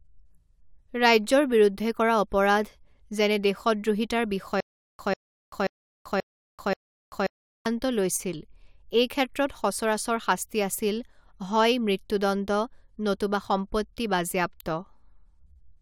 ৰাজ্যৰ বিৰুদ্ধে কৰা অপৰাধ, যেনে দেশদ্ৰোহীতাৰ বিষয়ত, সিদ্ধান্ত লৈছিল; এই ক্ষেত্ৰত সচৰাচৰ শাস্তি আছিল হয় মৃত্যুদণ্ড নতুবা সম্পত্তি বাজেয়াপ্ত।